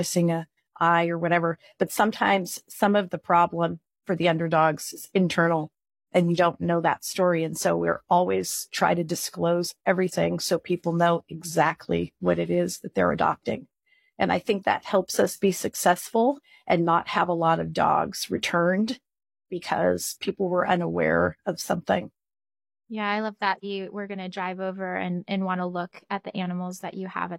missing a eye or whatever. But sometimes some of the problem for the underdogs is internal and you don't know that story. And so we're always try to disclose everything so people know exactly what it is that they're adopting. And I think that helps us be successful and not have a lot of dogs returned because people were unaware of something. Yeah, I love that. somebody were going to drive over and, and want to look at the animals that you have at